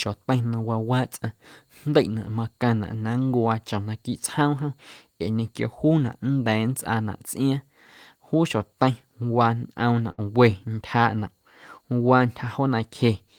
xjoteiⁿ na wawaaꞌ tsꞌaⁿ jndeiꞌnaꞌ macaⁿnaꞌ na nncwaa chom naquiiꞌ tsjoom jom ee ñequio juunaꞌ nnda̱a̱ nntsꞌaanaꞌ tsꞌiaaⁿ juu xjoteiⁿwaa ñꞌoomnaꞌ we ntyjaaꞌnaꞌ waa ntyja joo nancje